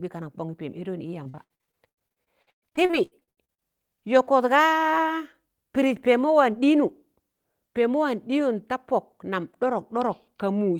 kanan kọn, pẹẹm ẹdọnị ị yamba. Tịbị yọkọt gaa pịrịz pẹẹmọ wa dịịnụn pẹẹmọ wa dịyọn ta pọk nam dọdọk- dọdọk ka mụụ